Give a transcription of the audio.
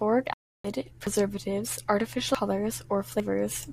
acid, preservatives, artificial colors or flavors.